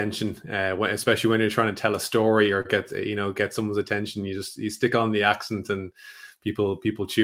attention, uh, when, especially when you're trying to tell a story or get you know get someone's attention. You just you stick on the accent and people people tune